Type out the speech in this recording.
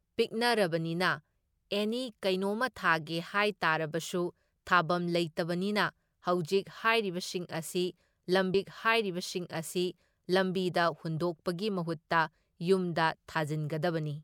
ꯄꯤꯛꯅꯔꯕꯅꯤꯅ ꯑꯦꯅꯤ ꯀꯩꯅꯣꯝꯃ ꯊꯥꯒꯦ ꯍꯥꯏ ꯇꯥꯔꯕꯁꯨ ꯊꯥꯕꯝ ꯂꯩꯇꯕꯅꯤꯅ ꯍꯧꯖꯤꯛ ꯍꯥꯏꯔꯤꯕꯁꯤꯡ ꯑꯁꯤ ꯂꯝꯕꯤꯗ ꯍꯨꯟꯗꯣꯛꯄꯒꯤ ꯃꯍꯨꯠꯇ ꯌꯨꯝꯗ ꯊꯥꯖꯤꯟꯒꯗꯕꯅꯤ꯫